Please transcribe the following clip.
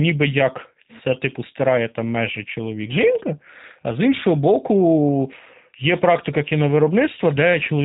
ніби як це типу стирає там межі чоловік-жінка, а з іншого боку. Є практика кіновиробництва, де чоловіків